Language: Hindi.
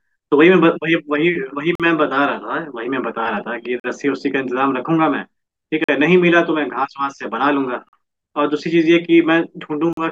तो वही मैं ब- वही वही वही मैं बता रहा था वही मैं बता रहा था कि रस्सी उस्सी का इंतजाम रखूंगा मैं ठीक है नहीं मिला तो मैं घास वास से बना लूंगा और दूसरी चीज ये कि मैं ढूंढूंगा